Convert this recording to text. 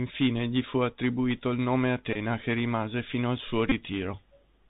Infine gli fu attribuito il nome Athena che rimase fino al suo ritiro.